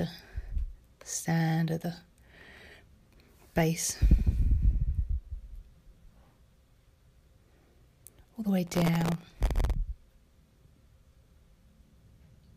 to stand at the base, all the way down